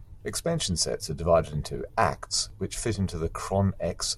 Expansion sets are divided into "acts", which fit into the Chron X